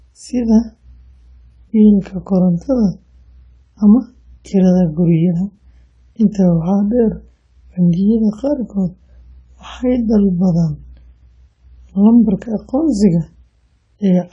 sida biilka korontada ama kirada guryaha. Intaa waxaa dheer, bangiyada qaarkood waxay dalbadaan lambarka aqoonsiga